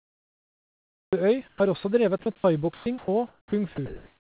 Sauøy har også drevet med thaiboksing og kung-fu.